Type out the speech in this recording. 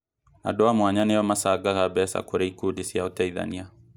Andũ a mwanya nĩo macangaga mbeca kũrĩ ikundi cia uteithania